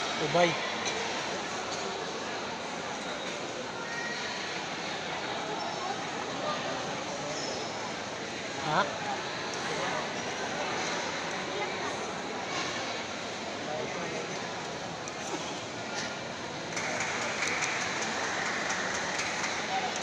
Ubay. Oh, ha? Huh?